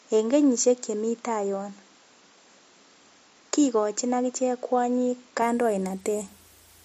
en kenyishek Chemi tayon kikochin akichek kwonyik kandoinatet